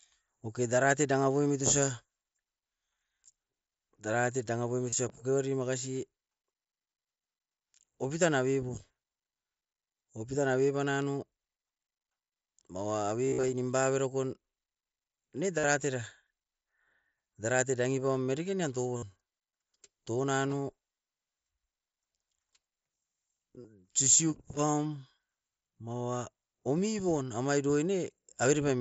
Oke daratit nanga poimit usa, daratit nanga poimit usa pokibari makasi opitan na bebou. Opitan na beba nanou maua bebai nimpa berokon net ara tera. Daratit dangi pam mereke nan touon, touon nano sisiup pam maua oumibon omaidoe ne averepai